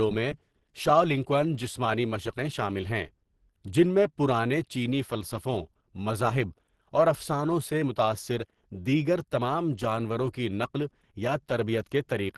میں شاولنکوان جسمانی مشقیں شامل ہیں جن میں پرانے چینی فلسفوں، مذاہب اور افسانوں سے متاثر دیگر تمام جانوروں کی نقل یا تربیت کے طریقے